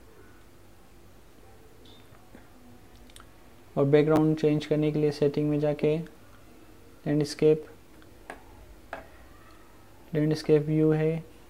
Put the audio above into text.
और background change करने के लिए सेटिंग में जाके लैंडस्केप लैंडस्केप व्यू है